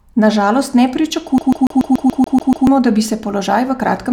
Na žalost ne pričakujemo, da bi se položaj v kratkem